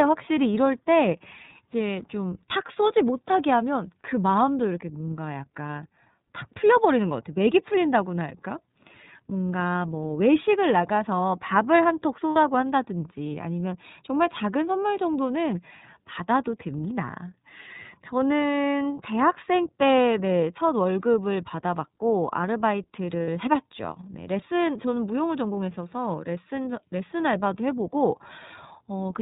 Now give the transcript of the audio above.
확실히 이럴 때 이제 좀 탁 쏘지 못하게 하면 그 마음도 이렇게 뭔가 약간 탁 풀려버리는 것 같아요. 맥이 풀린다고나 할까? 뭔가 뭐 외식을 나가서 밥을 한 턱 쏘라고 한다든지 아니면 정말 작은 선물 정도는 받아도 됩니다. 저는 대학생 때, 네, 첫 월급을 받아봤고, 아르바이트를 해봤죠. 네, 레슨, 저는 무용을 전공했어서 레슨, 레슨 알바도 해보고, 어, 그